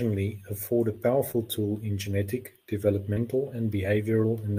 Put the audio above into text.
occasionally afford a powerful tool in genetic, developmental, and behavioral